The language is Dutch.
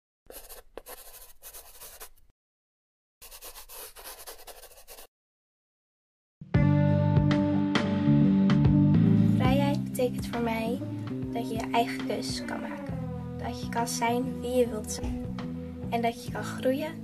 betekent voor mij dat je eigen keuzes kan maken. Dat je kan zijn wie je wilt zijn. En dat je kan groeien